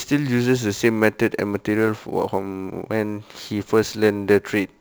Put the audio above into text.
still uses the same method and materials from whom when he first learnt the trade